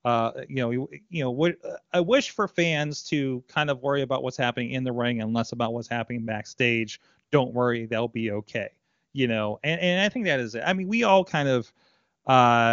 uh, you know, you, you know, what uh, I wish for fans to kind of worry about what's happening in the ring and less about what's happening backstage. Don't worry, they'll be okay you know, and, and I think that is it. I mean, we all kind of uh,